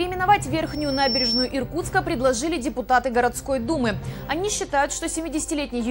Переименовать Верхнюю набережную Иркутска предложили депутаты городской думы. Они считают, что 70-летний